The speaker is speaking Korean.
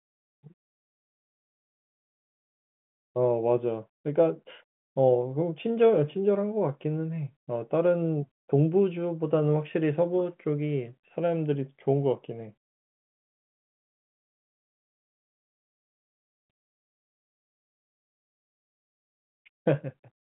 어, 맞아. 그러니까 어, 그럼 친절 친절한 것 같기는 해. 어, 다른 동부주보다는 확실히 서부 쪽이 사람들이 좋은 것 같긴 해.